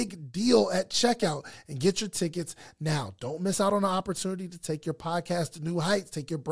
big deal at checkout and get your tickets now don't miss out on the opportunity to take your podcast to new heights take your